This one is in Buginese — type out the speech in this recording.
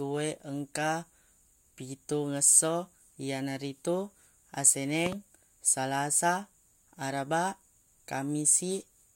engka pitungesso yanaritu aseneng salasa araba kamisiq